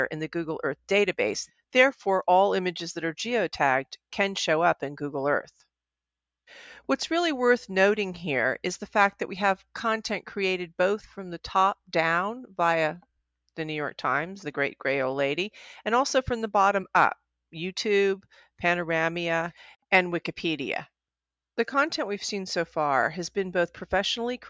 in the Google Earth database. Therefore, all images that are geotagged can show up in Google Earth. What's really worth noting here is the fact that we have content created both from the top down via the New York Times, the great gray old lady, and also from the bottom up, YouTube, Panoramio, and Wikipedia. The content we've seen so far has been both professionally